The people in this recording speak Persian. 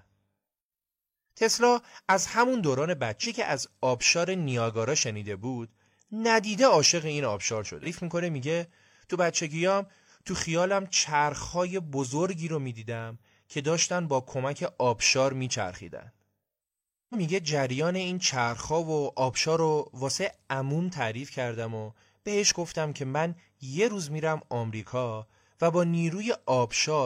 تسلا از همون دوران بچگی که از آبشار نیاگارا شنیده بود ندیده عاشق این آبشار شده تعریف میکنه میگه تو بچگیام تو خیالم چرخهای بزرگی رو میدیدم که داشتن با کمک آبشار چرخیدن میگه جریان این چرخا و آبشار رو واسه عموم تعریف کردم و بهش گفتم که من یه روز میرم آمریکا و با نیروی آبشار